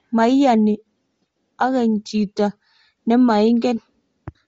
maiyani akeny chito ne maingen